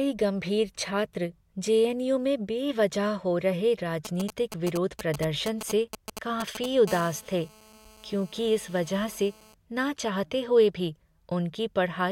गंभीर छात्र जेएनयू में बेवजह हो रहे राजनीतिक विरोध प्रदर्शन से काफी उदास थे, क्योंकि इस वजह से ना चाहते हुए भी उनकी पढ़ाई